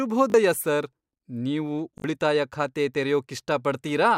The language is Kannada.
ಶುಭೋದಯ ಸರ್! ನೀವು ಉಳಿತಾಯ ಖಾತೆ ತೆರೆಯೋಕ್ಕಿಷ್ಟಪಡ್ತೀರಾ?